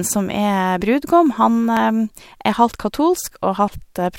som er brudgom, han er halvt katolsk og halvt